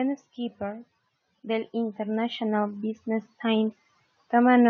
Ben Skipper del "International Business Times" toma